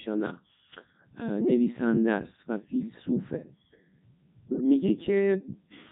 یا نه نویسنده است و فیلسوفه میگه که